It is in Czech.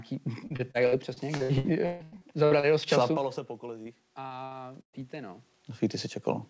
detaily přesně, který uh, zabrali dost času. Šlapalo se po kolezích. A fíty, no. no. Fíty se čekalo. To